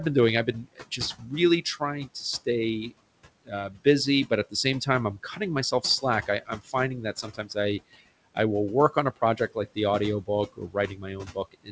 been doing. I've been just really trying to stay uh, busy, but at the same time, I'm cutting myself slack. I, I'm finding that sometimes I, I will work on a project like the audiobook or writing my own book, and then